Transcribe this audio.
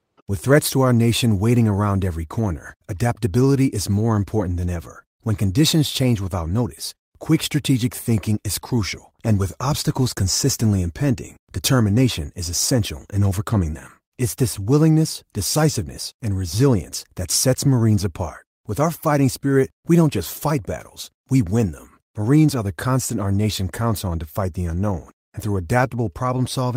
With threats to our nation waiting around every corner, adaptability is more important than ever. When conditions change without notice, quick strategic thinking is crucial, and with obstacles consistently impending, determination is essential in overcoming them. It's this willingness, decisiveness, and resilience that sets Marines apart. With our fighting spirit, we don't just fight battles, we win them. Marines are the constant our nation counts on to fight the unknown. And through adaptable problem solving,